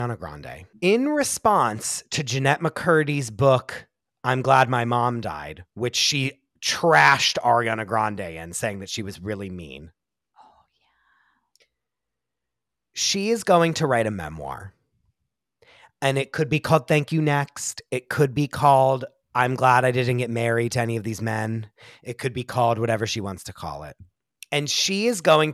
Grande. In response to Jennette McCurdy's book, I'm Glad My Mom Died, which she trashed Ariana Grande in, saying that she was really mean. Oh, yeah. She is going to write a memoir. And it could be called Thank You Next. It could be called I'm Glad I Didn't Get Married to Any of These Men. It could be called whatever she wants to call it. And she is going